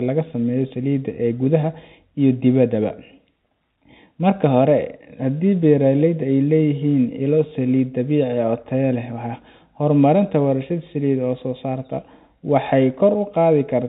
lagasameyo salida e gudhaha iyo dibada ba. Marka hore hadii ey beeraleyda leyihin ilo salida dabiici ah oo tayo leh waxa hormaranta warsha saliid oo soo sarta. Waxey kor uqaadhi karta